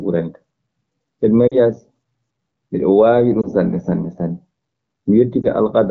ɓuranikan, sabi mariaasi mi ɗe waawi ɗun sanne sanne. Mi yettike alkadara,